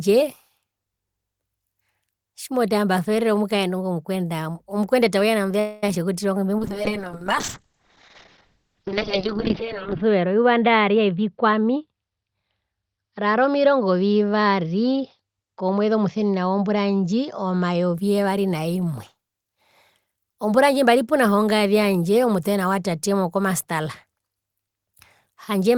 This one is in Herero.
tjimotara mbasuverere omukaendu ngo mukuendata woya nandu ya tjikutirua mbemusuverere nomasa, mena rokutja wendjikurisire norusuvero eyuva ndari evi kwami rari omirongo vivari komweze imbo musenina ombura ndji mayovi yevari naimwe ombura ndjo mbari puna hongaze yandje omutena wa tate mo khomasdal handje